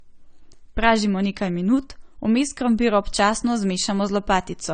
Pražimo nekaj minut, vmes krompir občasno zmešamo z lopatico.